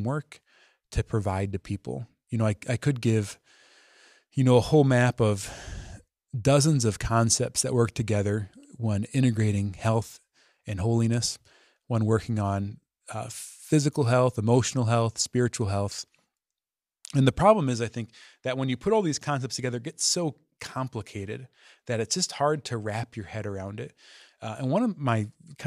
to provide to people. You know, I, I could give, you know, a whole map of dozens of concepts that work together when integrating health and holiness, when working on uh, physical health, emotional health, spiritual health. And the problem is, I think, that when you put all these concepts together, it gets so complicated that it's just hard to wrap your head around it. Uh, and one of my kind